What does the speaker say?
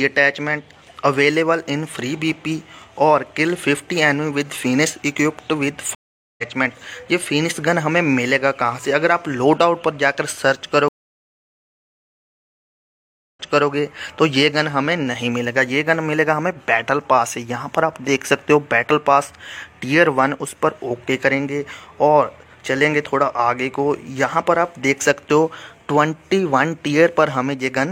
attachment available in free FreeBP और kill 50 enemy with finish equipped with attachment ये finish gun हमें मिलेगा कहाँ से अगर आप लोड आउट पर जाकर सर्च करोगे तो ये गन हमें नहीं मिलेगा ये गन मिलेगा हमें बैटल पास से यहाँ पर आप देख सकते हो बैटल पास टीयर वन उस पर ओके करेंगे और चलेंगे थोड़ा आगे को यहाँ पर आप देख सकते हो ट्वेंटी वन टीयर पर हमें ये गन